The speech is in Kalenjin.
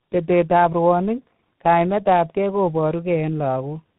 Betet ab rwanik, kaimet ab kee ko boru gee en lagok